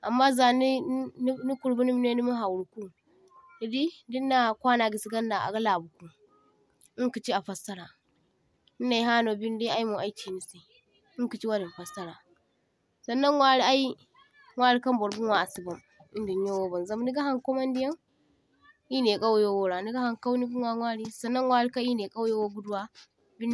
amma za ni ni ni kurbah nimane nimahawru ku nidi diŋna kwana gisi ganda aga labuku inga kachi a fassara. Ninay hano bindey aymo aychi nisai inga kachi wadin fassara, sannan nwari ay nwari kam burga nwa asiban idunyowobaŋ zama nigahan kwamandiyaŋ e nai kwayowora, niga han kaw, niga nwa nwari sannan nwari kan e nai kawyowo ga duwa birni